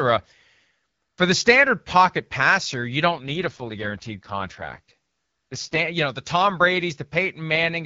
for the standard pocket passer, you don't need a fully guaranteed contract. The stand, you know, the Tom Brady's, the Peyton Manning's,